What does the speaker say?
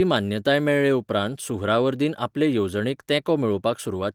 मान्यताय मेळ्ळेउपरांत सुहरावर्दीन आपले येवजणेक तेंको मेळोवपाक सुरवात